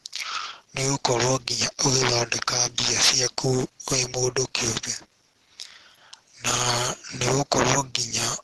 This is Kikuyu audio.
nĩ ũgũkorwo nginya ũgĩthondeka mbia ciaku wĩ mũndũ kĩũmbe na nĩ ũgũkorwo nginya